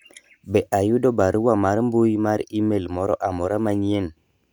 be ayudo barua mar mbui mar email moro amora manyien